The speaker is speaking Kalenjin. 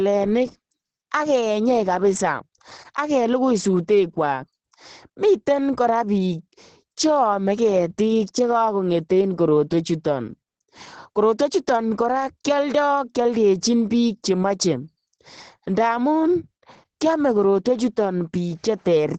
ak kenyei kabisa ak kelugui sutekwak, miten koraa bik cheome ketik chekokonget en Korotwechuton, Korotwechuton koraa kioldo kioldejin bik chemoche ndamun kiome Korotwechuton bik